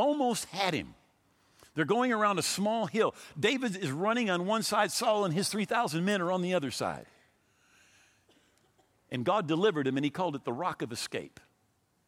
almost had him. They're going around a small hill. David is running on one side, Saul and his 3,000 men are on the other side. And God delivered him, and he called it the rock of escape